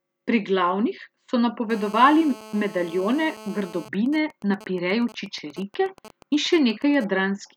Pri glavnih so napovedovali medaljone grdobine na pireju čičerike in še nekaj jadranskih